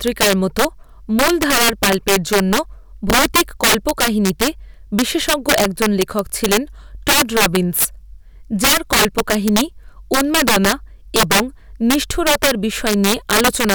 পত্রিকার মতো মূলধারার পাল্পের জন্য ভৌতিক কল্পকাহিনীতে বিশেষজ্ঞ একজন লেখক ছিলেন টড রবিনস, যাঁর কল্পকাহিনী উন্মাদনা এবং নিষ্ঠুরতার বিষয় নিয়ে আলোচনা